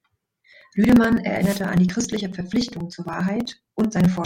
Lüdemann erinnerte an die christliche Verpflichtung zur Wahrheit und seine